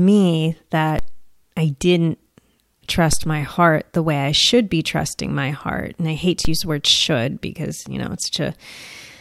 me that I didn't trust my heart the way I should be trusting my heart. And I hate to use the word should because, you know, it's such a I'm